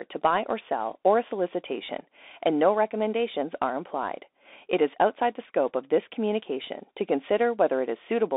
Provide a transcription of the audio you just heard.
to buy or sell or a solicitation, and no recommendations are implied. It is outside the scope of this communication to consider whether it is suitable